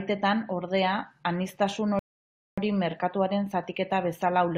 Zenbaitetan, ordea, aniztasun hori merkatuaren zatiketa bezala